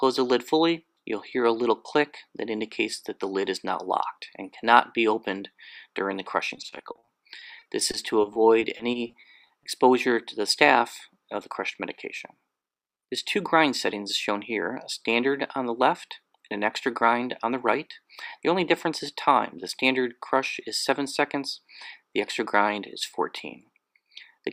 close the lid fully, you'll hear a little click that indicates that the lid is not locked and cannot be opened during the crushing cycle. This is to avoid any exposure to the staff of the crushed medication. There's two grind settings shown here, a standard on the left and an extra grind on the right. The only difference is time. The standard crush is 7 seconds, the extra grind is 14. The